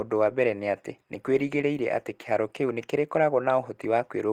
Ũndũ wa mbere nĩ atĩ, nĩ kwĩrĩgĩrĩire atĩ kĩhaaro kĩu nĩ kĩrĩkoragwo na ũhoti wa